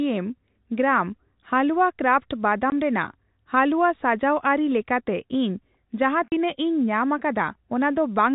ᱡᱤᱮᱢ, ᱜᱨᱟᱢ ᱦᱟᱞᱣᱟ ᱠᱨᱟᱯᱷᱴ ᱵᱟᱫᱟᱢ ᱨᱮᱱᱟᱜ ᱦᱟᱞᱩᱣᱟ ᱥᱟᱡᱟᱣ ᱟᱨᱤ ᱞᱮᱠᱟᱛᱮ ᱤᱧ ᱡᱟᱦᱟ ᱛᱤᱱᱟᱜ ᱤᱧ ᱧᱟᱢ ᱟᱠᱟᱫᱟ ᱚᱱᱟᱫᱚ ᱵᱟᱝ